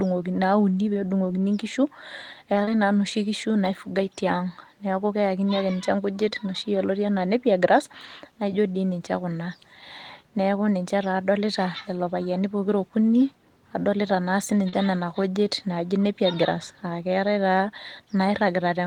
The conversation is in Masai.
nadung'okini naauni peedung'okini nkishu. Eetai naa noshi kishu naifugai tiang' neaku keakini ake ninche nkujit noshi yoloti anaa nappier grass naaijo dii ninche kuna. Neaku ninche taa adolita lelo payiani pokira okuni adolita naa sininche nena kujit naaji nappier grass aaketai taa nairragita